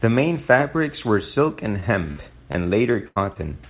The main fabrics were silk and hemp, and later cotton.